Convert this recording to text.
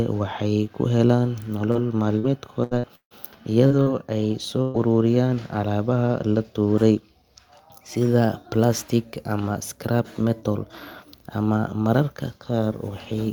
waxay ka helaan nolol maalmeedkooda iyadoo ay soo ururiyaan alaabaha la tuuray sida plastic ama scrap metal, ama mararka qaar waxay